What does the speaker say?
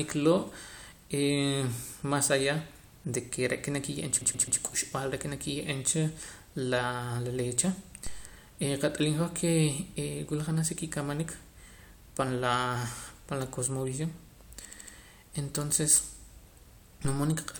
loo' mas allá de ke re'ka nakiye'eem cha k'uxb'al de ke nakiye'em cha laa la leecha eh qat'aliim hoj ke eh wila janaj si kikamaniik pan la pan la cosmovisión entonces lo único ke